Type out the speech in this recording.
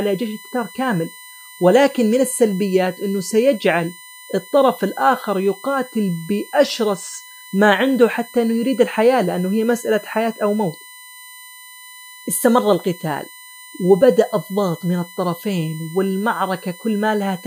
على جيش التتار كامل ولكن من السلبيات انه سيجعل الطرف الاخر يقاتل باشرس ما عنده حتى انه يريد الحياه لانه هي مساله حياه او موت. استمر القتال وبدا الضغط من الطرفين والمعركه كل ما لها